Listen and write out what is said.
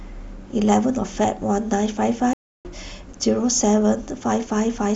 eleven of Feb one nine five five zero seven five five five